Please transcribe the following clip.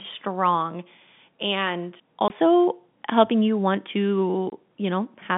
strong and also helping you want to you know, have